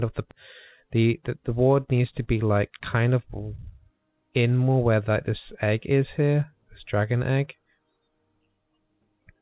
of the pit. The, the, the ward needs to be like kind of in more where like this egg is here, this dragon egg.